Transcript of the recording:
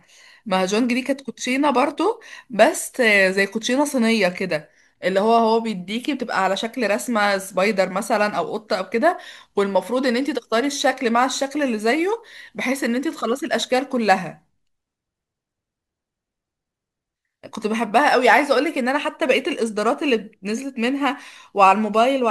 مهرجان دي كانت كوتشينة برضو بس آه، زي كوتشينة صينية كده اللي هو هو بيديكي بتبقى على شكل رسمة سبايدر مثلا او قطة او كده والمفروض ان انت تختاري الشكل مع الشكل اللي زيه بحيث ان انت تخلصي الاشكال كلها كنت بحبها قوي عايزه اقولك ان انا حتى بقيه الاصدارات اللي نزلت منها وعلى الموبايل وعلى